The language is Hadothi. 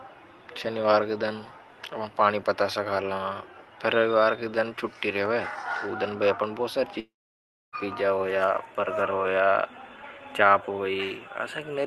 शनिवार के दिन पानी पता सब्सराल पर। रविवार के दिन, दिन बहुत बोसर पीजा हुआ परगर्व या चाप हुई असाइ नरि